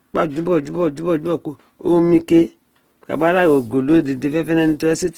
gba ju bogho ju boale ju bogho ju bogho kuro ke omi ke ti a gba gagra ogolo we dede fẹ̄nẹ̄ fene nr to wi esete